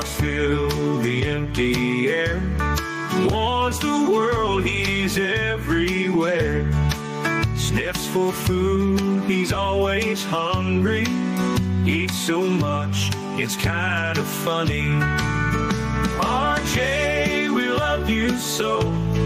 fill the empty air. Warns the world he's everywhere. Sniffs for food, he's always hungry eat so much, it's kind of funny. RJ, we love you so,